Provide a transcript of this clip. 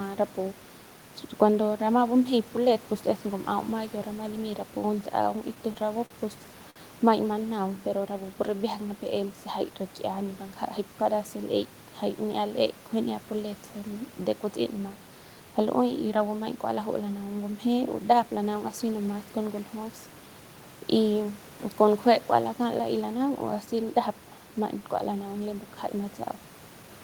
rapu cuando rama bumjey pu let pus es ngum'au mayo rama limi rapu ntsa'aung y tos rapu maiñ manaung pero rapu pu ribiajang nipep em se jay rik'ia nip mbanjay pu kara se l'ey se n'iat l'ey kunjia pu let se de kuts'iñma jay lu'uey y rapu maiñ kua laju lanaung ngumje o ndajap lanaung a si no mas con nguljus y con ngujue kua lakal la'ey lanaung o a si ndajap mañ kua lanaung lem mgajaik matsa'au.